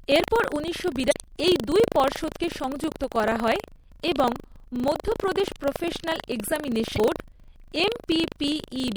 এরপর উনিশশো বিরাশি এই দুই পর্ষদকে সংযুক্ত করা হয় এবং 'Madhya Pradesh professional examination' board, 'MPPEB'